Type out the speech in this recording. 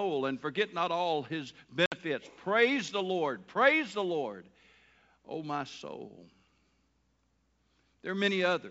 soul, and forget not all his benefits. Praise the Lord. Praise the Lord, O my soul. There are many